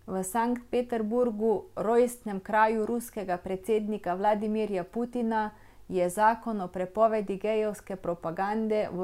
V Sankt Peterburgu, rojstnem kraju ruskega predsednika Vladimirja Putina, je zakon o prepovedi gejevske propagande v